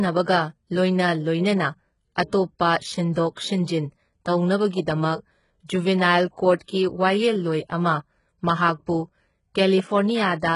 ꯂꯣꯏꯅ ꯂꯣꯏꯅꯅ ꯑꯇꯣꯞꯄ ꯁꯤꯟꯗꯣꯛ ꯁꯤꯟꯖꯤꯟ ꯇꯧꯅꯕꯒꯤꯗꯃꯛ ꯖꯨꯚꯦꯅꯥꯏꯜ ꯀꯣꯔ꯭ꯠꯀꯤ ꯋꯥꯌꯦꯜꯂꯣꯏ ꯑꯃꯅ ꯃꯍꯥꯛꯄꯨ ꯀꯦꯂꯤꯐꯣꯔꯅꯤꯌꯥꯗ